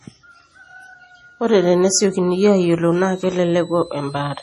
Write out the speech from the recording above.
ore tenesiokini ayiolou naa keleleku ebaata